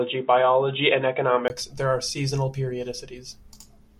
biology, and economics, there are seasonal periodicities.